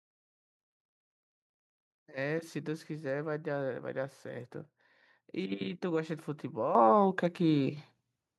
É, se Deus quiser, vai dar, vai dar certo. E tu gosta de futebol? O que é que.